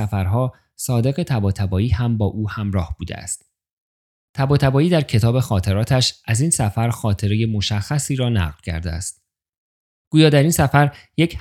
سفرها صادق تباتبایی هم با او همراه بوده است تبا در کتاب خاطراتش از این سفر خاطره مشخصی را نقل کرده است. گویا در این سفر یک